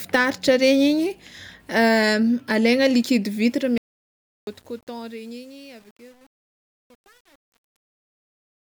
fitaratra regny igny alaina liquide vitre cotocoton regny igny avekeo fafagna tsara amin'igny lamba